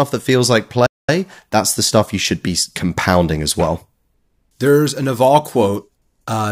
that feels like play. That's the stuff you should be compounding as well. There's a Naval quote uh,